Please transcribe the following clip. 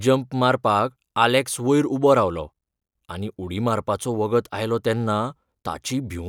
jump मारपाक Alex वयर उबो रावलो, आनी उडी मारपाचो वगत आयलो तेन्ना ताची भिवन